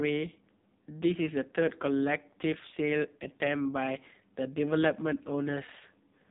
this is the third collective sale attempt by the development owners